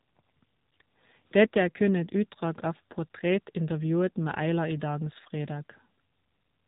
Dette er kun et utdrag av portrettintervjuet med Aylar i dagens FREDAG.